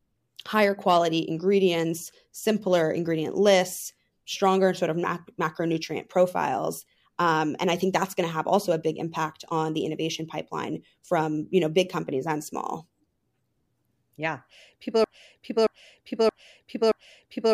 higher quality ingredients, simpler ingredient lists, stronger sort of mac- macronutrient profiles. Um, and I think that's going to have also a big impact on the innovation pipeline from you know big companies and small. Yeah. People are